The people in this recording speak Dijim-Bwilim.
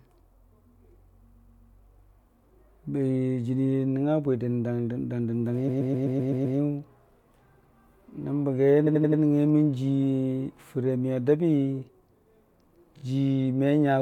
bəri jənii nəng nga bwi dəndang dəndangngi yʊ, nən bagi a nəngngai mən jii fərii amiyʊ a dəbi jiime